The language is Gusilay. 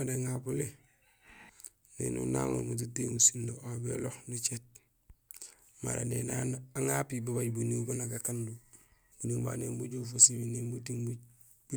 néŋapuli, éni unaŋoor mat utiŋul sundo aw bélo nucéét. Mara nang aŋapi babaaj buniiw ban ank akando, buniiw babu néni bujoow fusimi